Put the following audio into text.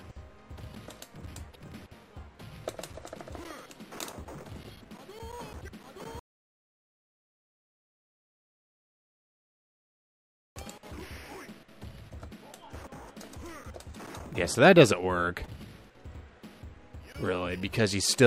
Okay, so that doesn't work. Really, because he's still